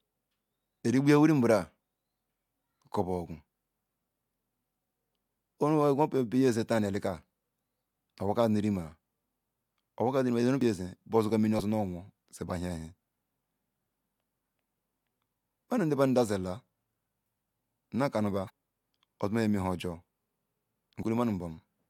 origbu hia wiri an burai kobo gun owa ka asinurima owenru beliya zen buzoga mini ozor nu won siba hen hen ma nu da badu dazula nu na teanu ba oizma yin me honjor nkula ma nu bum